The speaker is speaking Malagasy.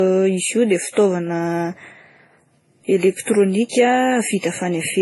izy io de fitaovana elektrônika vita avy any